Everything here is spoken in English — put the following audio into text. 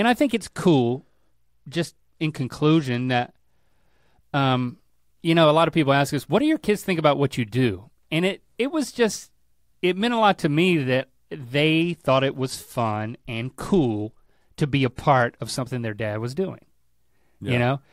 And I think it's cool, just in conclusion, that, um, you know, a lot of people ask us, what do your kids think about what you do? And it, it was just, it meant a lot to me that they thought it was fun and cool to be a part of something their dad was doing. Yeah. You know,